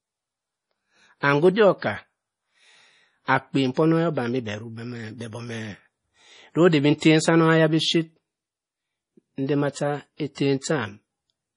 sam obey kham canamma chur chur akpen duma nanghuni